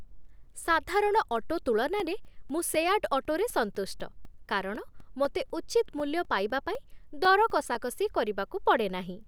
ସାଧାରଣ ଅଟୋ ତୁଳନାରେ, ମୁଁ ସେୟାର୍ଡ଼ ଅଟୋରେ ସନ୍ତୁଷ୍ଟ କାରଣ ମୋତେ ଉଚିତ ମୂଲ୍ୟ ପାଇବା ପାଇଁ ଦର କଷାକଷି କରିବାକୁ ପଡ଼େ ନାହିଁ।